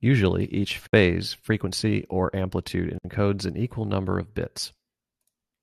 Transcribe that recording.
Usually, each phase, frequency or amplitude encodes an equal number of bits.